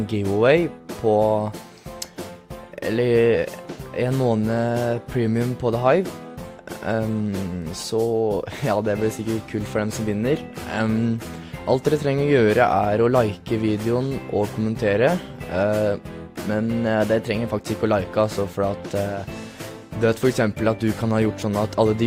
giveaway på Eller en måned premium på The Hive. Um, så ja, det blir sikkert kult for dem som vinner. Um, alt dere trenger å gjøre, er å like videoen og kommentere. Uh, men uh, dere trenger faktisk ikke å like, altså, for at uh, du vet f.eks. at du kan ha gjort sånn at alle de